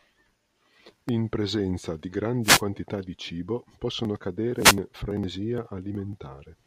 In presenza di grandi quantità di cibo possono cadere in frenesia alimentare.